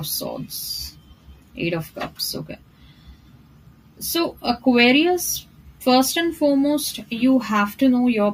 of swords eight of cups okay so aquarius first and foremost you have to know your